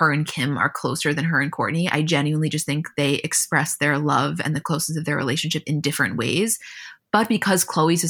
and Kim are closer than her and Kourtney. I genuinely just think they express their love and the closeness of their relationship in different ways. But because Khloé's is